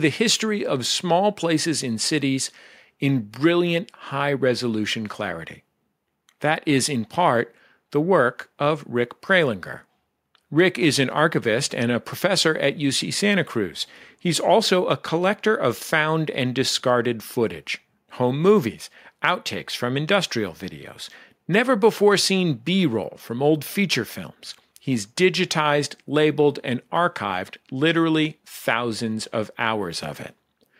the history of small places in cities in brilliant high resolution clarity. That is, in part, the work of Rick Prelinger. Rick is an archivist and a professor at UC Santa Cruz. He's also a collector of found and discarded footage, home movies, outtakes from industrial videos, never before seen B roll from old feature films, He's digitized, labeled, and archived literally thousands of hours of it.